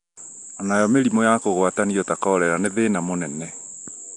o nayo mĩrimũ ya kũgwatanio ta korera nĩ thĩna mũnene